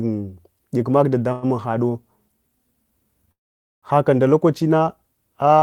ikka ɗaɗamun haka nɗa lokachina ali